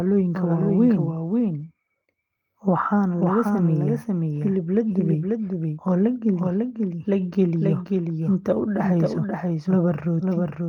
magaalooyinka waaweyn, waxaana laga sameeyaa hilib la dubay oo la geliyo inta u dhaxaysa laba rooti